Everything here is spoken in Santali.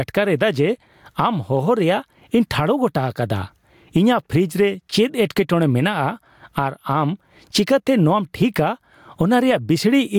ᱟᱴᱠᱟᱨ ᱮᱫᱟ ᱡᱮ ᱟᱢ ᱦᱚᱦᱚ ᱨᱮᱭᱟᱜ ᱤᱧ ᱴᱷᱟᱲᱚ ᱜᱚᱴᱟ ᱟᱠᱟᱫᱟᱼ ᱤᱧᱟᱹᱜ ᱯᱷᱨᱤᱡ ᱨᱮ ᱪᱮᱫ ᱮᱴᱠᱮᱴᱚᱲᱮ ᱢᱮᱱᱟᱜᱼᱟ ᱟᱨ ᱟᱢ ᱪᱤᱠᱟᱹᱛᱮ ᱱᱚᱶᱟᱢ ᱴᱷᱤᱠᱟ ᱚᱱᱟ ᱨᱮᱭᱟᱜ ᱵᱤᱥᱲᱤ